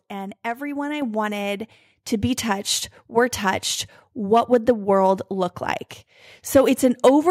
and everyone I wanted to be touched were touched, what would the world look like? So it's an